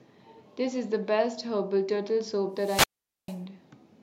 This IS The Best Herbal Turtle Soup